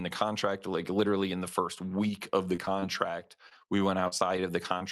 the contract like literally in the first week of the contract we went outside of the contract